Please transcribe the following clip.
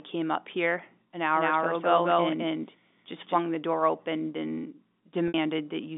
came up here an hour or so ago and just flung the door open and demanded that you